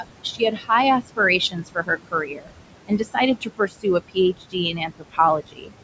she had high aspirations for her career and decided to pursue a PhD in anthropology.